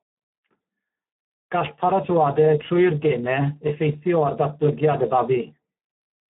Gall paratoadau trwy'r genau effeithio ar ddatblygiad y babi.